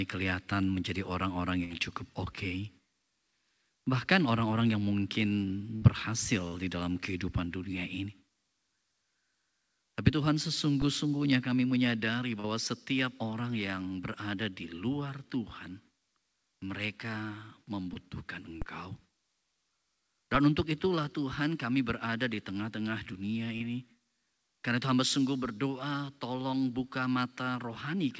kelihatan menjadi orang-orang yang cukup oke. Okay. Bahkan orang-orang yang mungkin berhasil di dalam kehidupan dunia ini. Tapi Tuhan sesungguh-sungguhnya kami menyadari bahwa setiap orang yang berada di luar Tuhan mereka membutuhkan engkau. Dan untuk itulah Tuhan kami berada di tengah-tengah dunia ini. Karena Tuhan bersungguh berdoa, tolong buka mata rohani